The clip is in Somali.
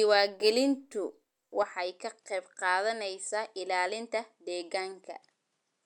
Diiwaangelintu waxay ka qayb qaadanaysaa ilaalinta deegaanka.